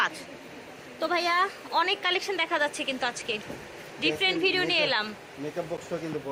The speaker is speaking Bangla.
পাঁচ তো ভাইয়া অনেক কালেকশন দেখা যাচ্ছে কিন্তু আজকে ডিফারেন্ট ভিডিও নিয়ে এলাম মেকআপ বক্সটা কিন্তু